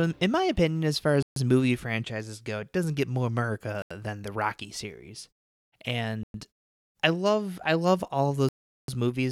in my opinion, as far as movie franchises go, it doesn't get more America than the Rocky series, and I love I love all those movies